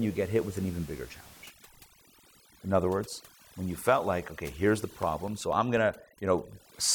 you get hit with an even bigger challenge. In other words, when you felt like, okay, here's the problem, so I'm gonna, you know,